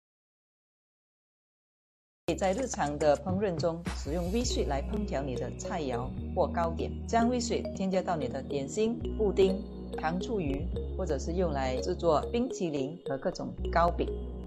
以在日常的烹饪中使用微水来烹调你的菜肴或糕点，将微水添加到你的点心、布丁。糖醋鱼，或者是用来制作冰淇淋和各种糕饼。